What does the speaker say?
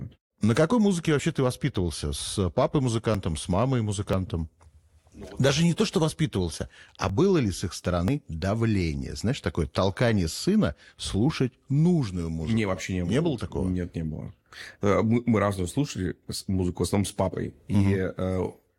На какой музыке вообще ты воспитывался? С папой-музыкантом, с мамой-музыкантом? Ну, вот Даже не то, что воспитывался, а было ли с их стороны давление? Знаешь, такое толкание сына слушать нужную музыку? Не, вообще не было. Не было такого? Нет, не было. Э, мы, мы разную слушали музыку, в основном с папой. Угу. И